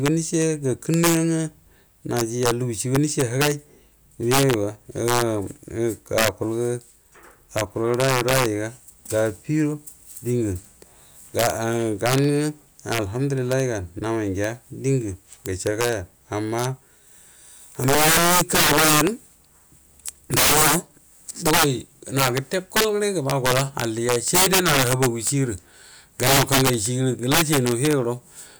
e nəce həgug you yu ga akul gə rayi rayi ga affi guəro diə gan alhamdulillahi ayrə dayyay yon a gəta kol gərə gol, a alliya said nah aba qu shi gərə gann naw kayn gəlasheni heghoro